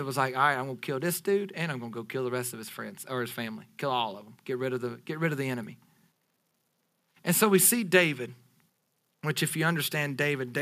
was like, all right, I'm going to kill this dude and I'm going to go kill the rest of his friends or his family. Kill all of them. Get rid of the, get rid of the enemy. And so we see David, which, if you understand David,